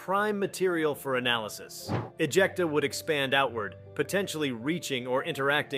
prime material for analysis. Ejecta would expand outward, potentially reaching or interacting